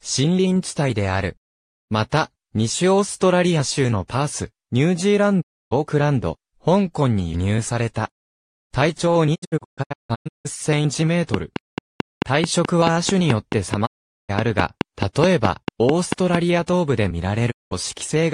森林地帯である。また、西オーストラリア州のパース、ニュージーランオークランド、香港に輸入された。体長25から30センチメートル。体色は亜種によって様あるが、例えば、オーストラリア東部で見られ五色性